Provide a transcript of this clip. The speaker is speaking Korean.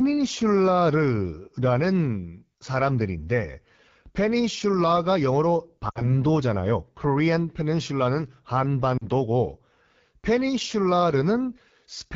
페닌슐라르라는 사람들인데, 페니슐라가 영어로 반도잖아요. Korean Peninsula는 한반도고 페니슐라르는